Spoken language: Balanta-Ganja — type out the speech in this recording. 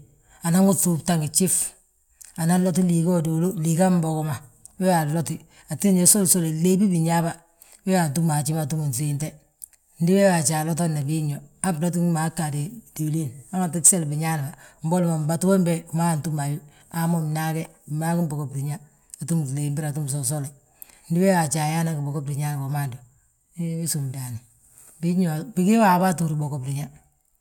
anan wi fuuta ngi gjif, anan túm liiga uduulu, liiga, liigam bogo ma, wee wi anloti, liiga binyaabà, antúmbi atúmi nsiinte. Ndi wee wi ajaa lotodna binyo han blotin wi ma gaadi diwilin hanganti gseli biñaanibà. Mbolo, mbatu wembe, wi maa wi antúma wi ayaa mo bnaage, bnaage bogo briña, atúm gliimbire, atúm selu usole. ndi wee ajaa yaana bogo briña hando, hee we súm ndaani. Bigii waabo ttúur bogo briña,